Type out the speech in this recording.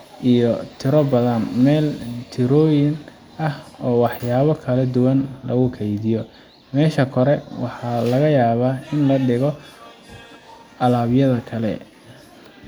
iyo tiroo badhan oo wax yaalo kala duwan lagu keydhiyo mesha kore waxa lagayawa in ladigoo alaabyadha kale.